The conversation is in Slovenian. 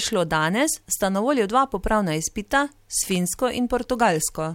izšlo danes, sta na voljo dva popravna izpita, s Finsko in Portugalsko.